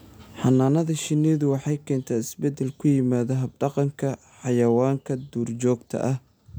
Xannaanada shinnidu waxay keentaa isbeddel ku yimaada hab-dhaqanka xayawaanka duurjoogta ah.